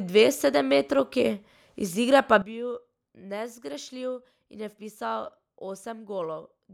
dve sedemmetrovki, iz igre pa bil nezgrešljiv in je vpisal osem golov: